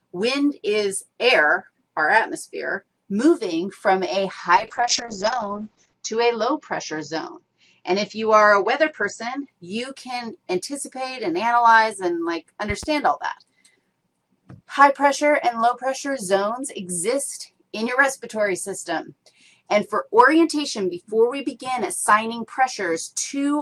Wind is air, our atmosphere, moving from a high pressure zone to a low pressure zone. And if you are a weather person, you can anticipate and analyze and like understand all that. High pressure and low pressure zones exist in your respiratory system. And for orientation, before we begin assigning pressures to